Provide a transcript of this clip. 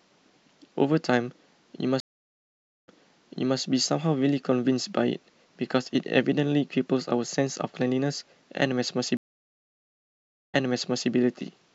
over time we must be somehow really convinced by it because it evidently cripples our sense of cleanliness and responsibility